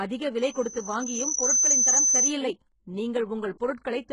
அதிக விலை கொடுத்து வாங்கியும் பொருட்களின் தரம் சரியில்லை. நீங்கள் உங்கள் பொருட்களைத்